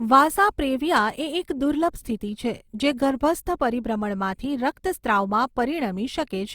વાસા previa એ એક દુર્લભ સ્થિતિ છે જે ગર્ભસ્થ પરિભ્રમણમાંથી રક્તસ્રાવમાં પરિણમી શકે